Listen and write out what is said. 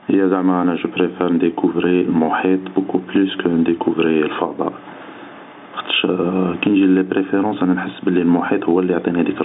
هي زعما انا جو بريفار نديكوفري المحيط بكو بلوس كو نديكوفري الفضاء ، خاطش كي نجي لي بريفيرونس نحس بلي المحيط هو اللي يعطيني هاديك